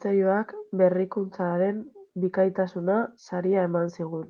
Ministerioak Berrikuntzaren bikaintasuna saria eman zigun.